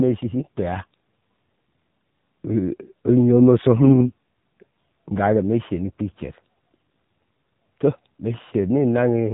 me shishi kpea o o nyo m oshohum in gage me shi sher ni kpi cer to mi sher ni naŋne